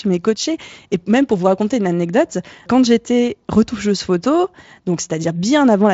chez mes coachés. Et même pour vous raconter une anecdote, quand j'étais retoucheuse photo, donc c'est-à-dire bien avant la